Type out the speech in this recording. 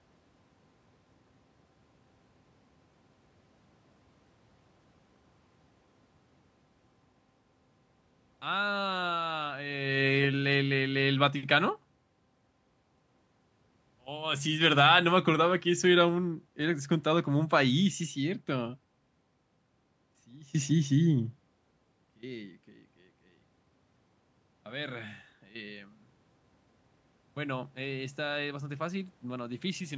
Ah, el, el- el- el Vaticano. Oh, sí, es verdad. No me acordaba que eso era un. Era descontado como un país, sí, es cierto. Sí, sí, sí, sí. Ok, ok, ok, ok. A ver, eh, bueno, eh, esta es bastante fácil, bueno, difícil si